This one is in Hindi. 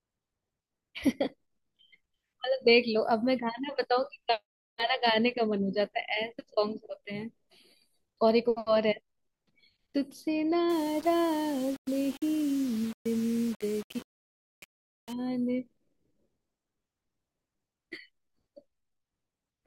मतलब देख लो अब मैं गाना बताऊंगी गाना गाने का मन हो जाता है ऐसे सॉन्ग्स होते हैं और एक और है तुझसे नाराज नहीं जिंदगी